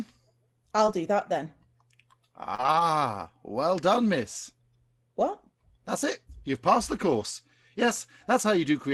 I'll do that then. Ah, well done, miss. What? That's it. You've passed the course. Yes, that's how you do